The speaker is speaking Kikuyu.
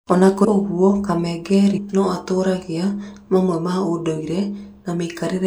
Ona kũrĩ oũgwo, Kamangeri no atũragia mamwe ma ũndũire na mĩikarĩre